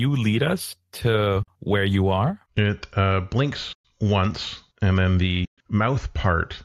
you lead us to where you are? It uh, blinks once, and then the mouth part